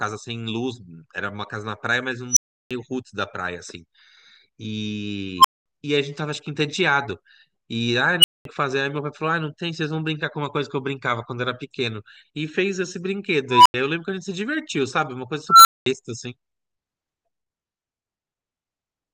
casa sem luz, era uma casa na praia, mas num meio roots da praia, assim. E, e aí a gente tava, acho que entediado. E, ah, o que fazer. Aí meu pai falou, ah, não tem, vocês vão brincar com uma coisa que eu brincava quando era pequeno. E fez esse brinquedo Aí eu lembro que a gente se divertiu, sabe? Uma coisa besta, assim.